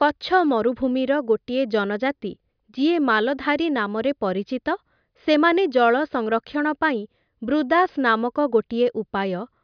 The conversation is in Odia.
କଚ୍ଛ ମରୁଭୂମିର ଗୋଟିଏ ଜନଜାତି, ଯିଏ ମାଲଧାରୀ ନାମରେ ପରିଚିତ, ସେମାନେ ଜଳ ସଂରକ୍ଷଣ ପାଇଁ ବୃଦାସ୍ ନାମକ ଗୋଟିଏ ଉପାୟ